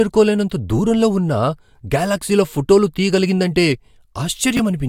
చేరుకోలేనంత దూరంలో ఉన్న గెలాక్సీల ఫోటోలు తియ్యగలిగిందంటే ఆశ్చర్యమనిపించింది!